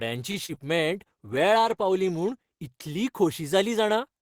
कपड्यांची शिपमेंट वेळार पावली म्हूण इतली खोशी जाली जाणा,